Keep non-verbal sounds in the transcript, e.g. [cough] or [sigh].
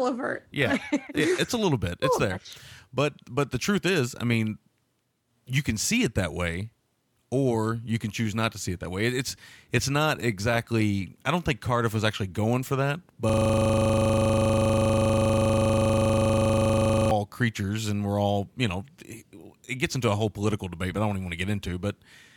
overt. Yeah, it, [laughs] it's a little bit. It's there, but but the truth is, I mean, you can see it that way, or you can choose not to see it that way. It's it's not exactly. I don't think Cardiff was actually going for that, but all creatures and we're all you know. It gets into a whole political debate, but I don't even want to get into. But